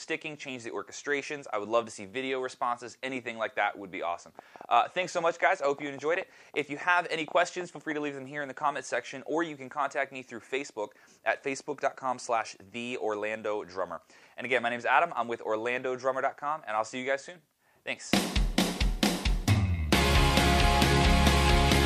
sticking, change the orchestrations. I would love to see video responses. Anything like that would be awesome. Uh, thanks so much, guys. I hope you enjoyed it. If you have any questions, feel free to leave them here in the comments section, or you can contact me through Facebook at facebook.com slash the Orlando Drummer. And again, my name is Adam. I'm with OrlandoDrummer.com, and I'll see you guys soon. Thanks.